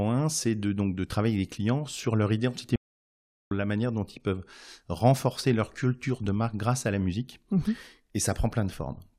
un, c'est de, donc, de travailler avec les clients sur leur identité la manière dont ils peuvent renforcer leur culture de marque grâce à la musique. Mhm. Et ça prend plein de formes.